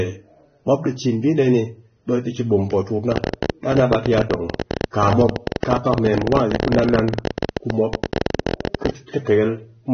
mop ɗi cin bii dee ni ɓe dɨ ki bum po tukum na, da naa ɓe a tɨ ya tong kaa mop, kaa pak mee waazi ku nan nan ku mop kɨ kɨtekel ku